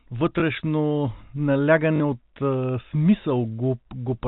вътрешно налягане от а, смисъл го, го